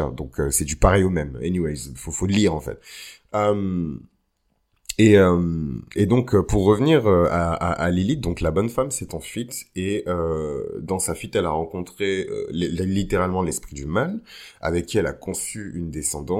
Donc c'est du pareil au même. Anyways, faut faut lire en fait. Et, euh, et, donc, euh, pour revenir euh, à, à, Lilith, donc la bonne femme s'est enfuite et dans sa fuite, elle a rencontré littéralement l'esprit du mal, avec qui elle a conçu une descendance